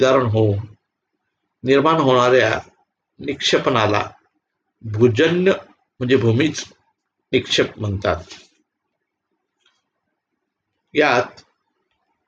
विदारण होऊन निर्माण होणाऱ्या निक्षेपणाला भूजन्य म्हणजे भूमीच निक्षेप म्हणतात यात